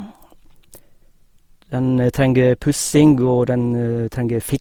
Den trenger pussing, og den trenger